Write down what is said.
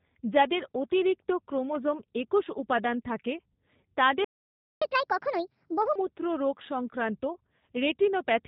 যাদের অতিরিক্ত ক্রোমোজোম একুশ উপাদান থাকে, তাদের প্রায় কখনই বহুমূত্ররোগ সংক্রান্ত রেটিনোপ্যাথি